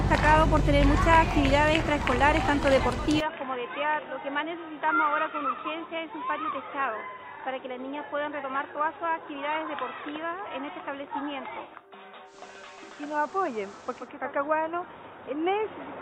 destacado por tener muchas actividades extraescolares, tanto deportivas como de teatro. Lo que más necesitamos ahora con urgencia es un patio techado, para que las niñas puedan retomar todas sus actividades deportivas en este establecimiento. Y nos apoyen, porque Cacahuano necesitamos